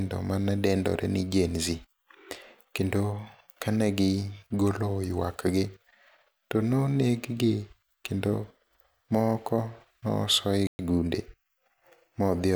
mane dendore ni Gen Z. Kendo kane gi golo ywak gi, to noneg gi kendo moko noso e gunde modhi